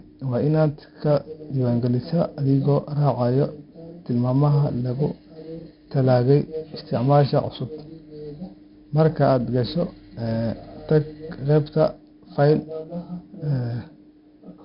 waa inaad iska diiwaangelisaa adigoo raacaya tilmaamaha loogu talagalay isticmaaleyaasha cusub. Marka aad gasho, tag qeybta